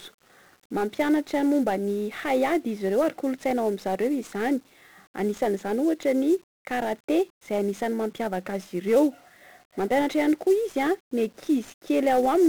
Mampianatra momban'ny hay ady izy ireo ary kolontsaina ao amin'ny zareo izany. An'izany ohatra ny karate izay anisan'ny mampiavaka azy ireo. Mampianatra ihany koa izy a, ny ankizy kely ao aminy